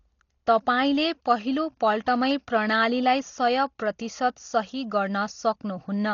तपाईँले पहिलोपल्टमै प्रणालीलाई सय प्रतिशत सही गर्न सक्नुहुन्न।